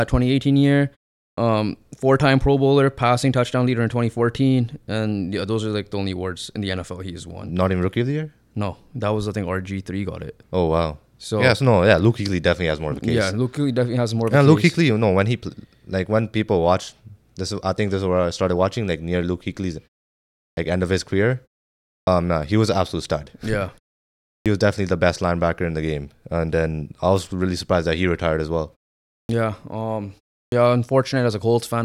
that 2018 year. Um, four-time Pro Bowler, passing touchdown leader in 2014, and yeah, those are like the only awards in the NFL he's won. Not even Rookie of the Year. No, that was I think RG three got it. Oh wow. So yes, no, yeah, Luke Kuechly definitely has more of a case. Yeah, Luke Kuechly definitely has more. Of yeah, Luke Kuechly, you know, when he pl- like when people watch this, I think this is where I started watching like near Luke Kuechly's like end of his career. Um, nah, he was absolute stud. Yeah, he was definitely the best linebacker in the game, and then I was really surprised that he retired as well. Yeah. Um yeah, unfortunate as a Colts fan,